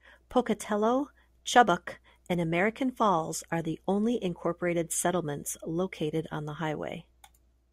Pocatello, Chubbuck and American Falls are the only incorporated settlements located on the highway.